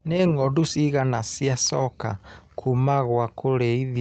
Nĩ ngondu cigana ciacoka kuma gwa kũrĩithia.